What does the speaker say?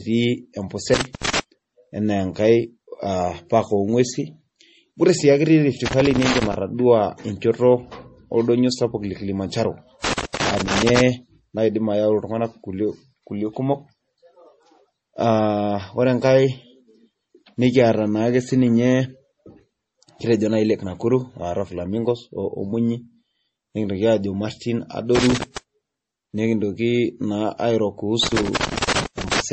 etii empusel. anaa enkae park nguesin. idim atodua enchoto oldoinyio sapuk le Kilimanjaro aa ninye oyau Iiltunganak kulie kumok.